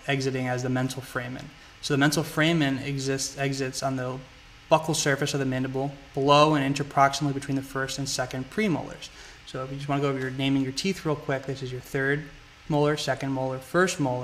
exiting as the mental foramen. So the mental foramen exists, exits on the buccal surface of the mandible below and interproximally between the first and second premolars. So if you just want to go over your naming your teeth real quick, this is your third molar, second molar, first molar,